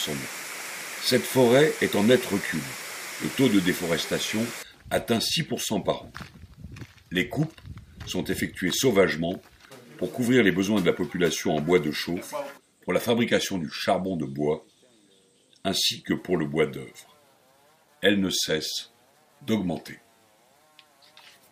en eau. Cette forêt est en net recul. Le taux de déforestation atteint 6% par an. Les coupes sont effectuées sauvagement pour couvrir les besoins de la population en bois de chauffe, pour la fabrication du charbon de bois, ainsi que pour le bois d'œuvre elle ne cesse d'augmenter.